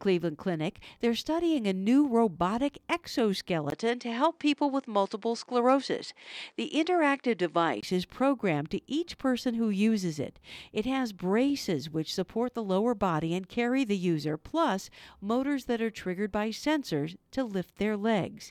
Cleveland Clinic, they're studying a new robotic exoskeleton to help people with multiple sclerosis. The interactive device is programmed to each person who uses it. It has braces which support the lower body and carry the user, plus motors that are triggered by sensors to lift their legs.